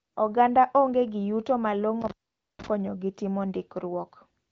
Oganda ong'e gi yuto malongo konyo gi timo ndikruok.